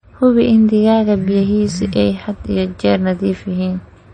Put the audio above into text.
Hubi in digaagga biyahiisu ay had iyo jeer nadiif yihiin.